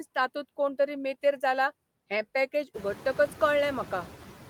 तातूंत कोणतरी मेतेर जाला हें पॅकेज उगडटकच कळ्ळें म्हाका.